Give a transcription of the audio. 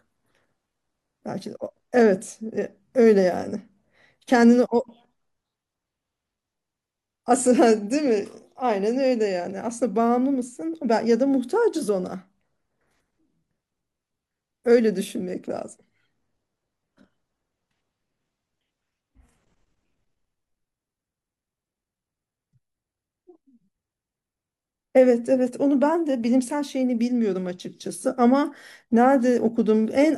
Belki de o. Evet, e, öyle yani. Kendini o aslında değil mi? Aynen öyle yani. Aslında bağımlı mısın? Ben- Ya da muhtacız ona. Öyle düşünmek lazım. Evet evet onu ben de bilimsel şeyini bilmiyorum açıkçası ama nerede okudum en